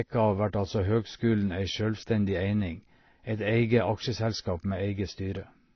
veke av vert altså høgskulen ei sjølvstendig eining, eit eige aksjeselskap med eige styre.